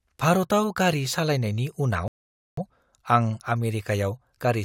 भारतआव गारि सालायनायनि उनाव आं आमेरिकायाव गारि